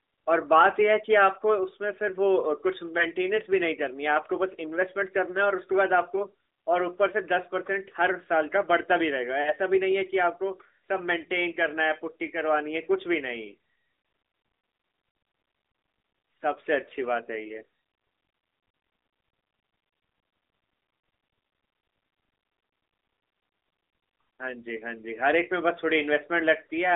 और बात यह है कि आपको उसमें फिर वो कुछ मेंटेनेंस भी नहीं करनी है आपको बस इन्वेस्टमेंट करना है और उसके बाद आपको और ऊपर से दस परसेंट हर साल का बढ़ता भी रहेगा ऐसा भी नहीं है कि आपको सब मेंटेन करना है पुट्टी करवानी है कुछ भी नहीं सबसे अच्छी बात है ये हाँ जी हाँ जी हर एक में बस थोड़ी इन्वेस्टमेंट लगती है